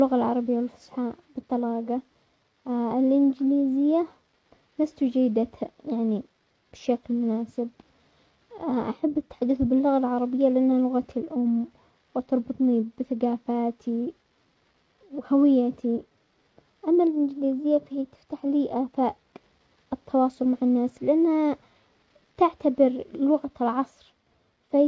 العربية الفصحى بطلاقة، الانجليزية لست جيدة يعني بشكل مناسب، احب التحدث باللغة العربية لانها لغة الام وتربطني بثقافتي وهويتي، اما الانجليزية فهي تفتح لي افاق التواصل مع الناس لانها تعتبر لغة العصر فهي